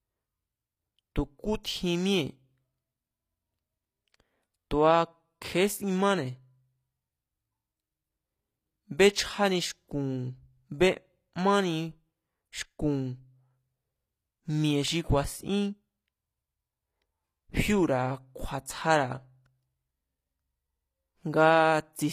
tu̱ kútjin míée̱ tu̱a kje̱é sin máne̱, béchjani xku̱n, bemáni xku̱n mi̱e̱ xi ku̱a̱sín fíu̱ra̱ kju̱a̱tsjara̱ nga